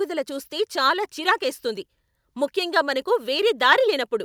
పెరుగుదల చూస్తే చాలా చిరాకేస్తుంది, ముఖ్యంగా మనకు వేరే దారి లేనప్పుడు.